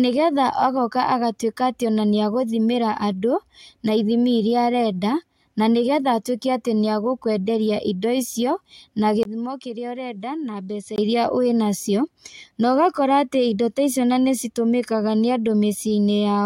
nĩgetha agoka agatuĩka atĩ ona nĩ egũthimĩra andũ, na ithimi iria arenda, na nĩ getha atuĩke atĩ nĩ egũkwenderia indo icio na gĩthimo kĩrĩa ũrenda, na mbeca iria wĩnacio, na ũgakora atĩ indo ta icio ona nĩ citũmĩkaga nĩ andũ mĩciĩ-inĩ